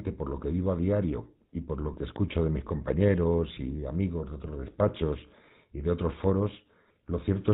por lo que vivo a diario y por lo que escucho de mis compañeros y amigos de otros despachos y de otros foros, lo cierto